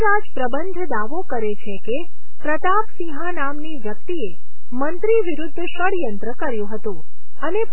પ્રબંધ દાવો કરે છે કે પ્રતાપ સિંહા નામની વ્યક્તિએ મંત્રી વિરુદ્ધ ષડ્યંત્ર કર્યું હતું અને